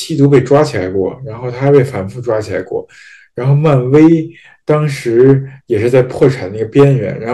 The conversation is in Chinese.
吸毒被抓起来过，然后他还被反复抓起来过，然后漫威当时也是在破产那个边缘，然